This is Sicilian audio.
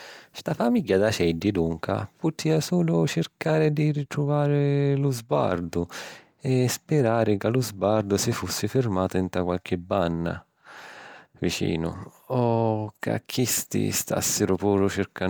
Sta famigghia d’aceddi, dunca, putìa sulu circari di ritruvari lu sbardu, e sperari ca lu sbardu si fussi fermatu nta qualchi banna vicinu, o ca chisti stàssiru puru circannu